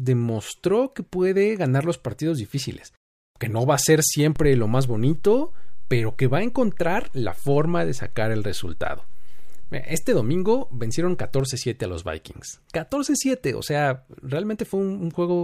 demostró que puede ganar los partidos difíciles, que no va a ser siempre lo más bonito, pero que va a encontrar la forma de sacar el resultado. Este domingo vencieron 14-7 a los Vikings. 14-7, o sea, realmente fue un, juego